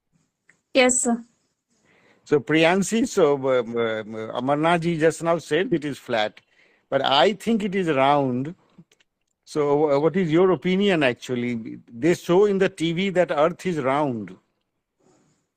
Yes, sir. So Priyansi, so uh, uh, uh Amarnaji just now said it is flat, but I think it is round. So uh, what is your opinion actually? They show in the TV that Earth is round,